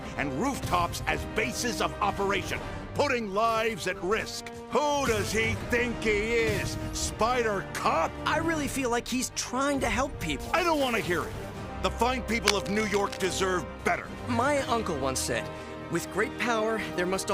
and rooftops as bases of operation, putting lives at risk. Who does he think he is? Spider Cop? I really feel like he's trying to help people. I don't want to hear it. The fine people of New York deserve better. My uncle once said, with great power, there must